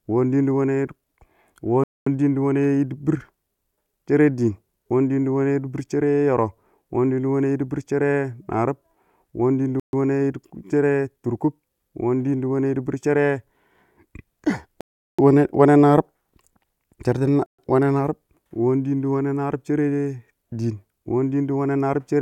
dɪ wɔnɛy yidibir shere dɪɪn,, wɔɔn dɪɪn dɪ wɔnɛr yichbir shɛrɛ yɔrʊb, wɔɔn dɪɪn dɪ wɔnɛ yidibir shɛrɛ kannʊ, wɔɔn dɪɪn di wene yidibir shere naa, wɔɔm diin dɪ wanɛ yɪdɪbɪr shɛrɛn fwaad wɔɔn dɪɪn d wanɛ yɪdɪbɪr shɛrɛ yidikʊm wɔɔn dɪɪn dɪ wɔnɛ yidibi shɪdɔ yɪdɪbʊr wɔɔn dɪɪn dɪ wɔnɛ yɪdɪbɪr shɛrɛ narɪb wɔɔn dɪɪn dɪ wɔnɛ yidi bɪr shɛrɛ tʊrkʊb wɔɔn dɪn dɪ wanɛ narɪb wɔɔn dɪɪn dɪ wɔnɛ narɪb shɛrɛ dɪɪn wɔɔn dɪɪn dɪ wɔ nɛ narɪb shɛrɛ